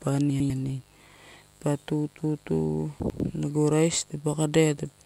pa aniani, pa tu, tu, tu, lago raisi tape-tape